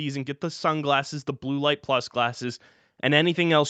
season, get the sunglasses, the blue light plus glasses, and anything else you